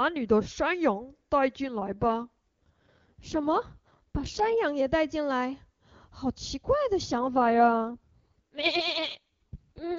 你的山羊带进来吧。”“什么？把山羊也带进来？好奇怪的想法呀！”咩。